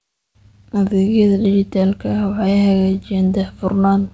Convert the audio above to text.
Adeegyada dijitaalka ah waxay hagaajiyaan daahfurnaanta.